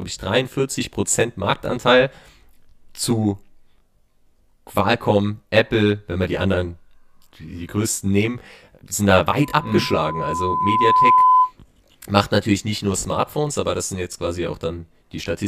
glaube ich, 43% Marktanteil zu Qualcomm, Apple, wenn wir die anderen, die, die größten nehmen, sind da weit mhm. abgeschlagen. Mhm. Also Mediatek macht natürlich nicht nur Smartphones, aber das sind jetzt quasi auch dann die Statistik